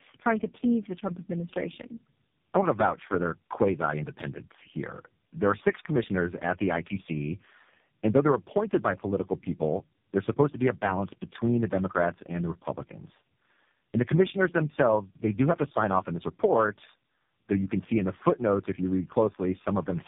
trying to please the Trump administration. I want to vouch for their quasi independence here. There are six commissioners at the ITC, and though they're appointed by political people, there's supposed to be a balance between the Democrats and the Republicans. And the commissioners themselves, they do have to sign off in this report, though you can see in the footnotes, if you read closely, some of them